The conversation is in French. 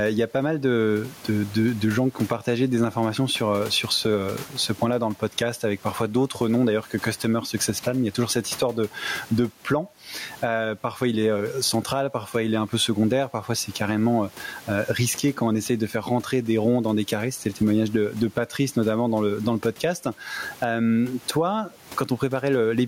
y a pas mal de, de, gens qui ont partagé des informations sur, sur ce, point-là dans le podcast, avec parfois d'autres noms d'ailleurs que Customer Success Plan. Il y a toujours cette histoire de, plan. parfois il est central, parfois il est un peu secondaire, parfois c'est carrément risqué quand on essaye de faire rentrer des ronds dans des carrés. C'était le témoignage de, Patrice notamment dans le, dans le podcast. toi, quand on préparait